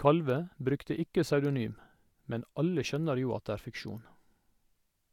Kalvø brukte ikke pseudonym, men alle skjønner jo at det er fiksjon.